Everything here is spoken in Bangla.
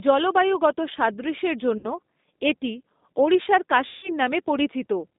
জলবায়ুগত সাদৃশ্যের জন্য এটি 'ওড়িশার কাশ্মীর' নামে পরিচিত।